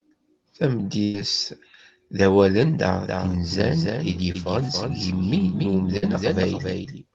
Tamedyezt, d awalen neɣ d inzan i d-yeffɣen seg yimi n umdan aqbayli.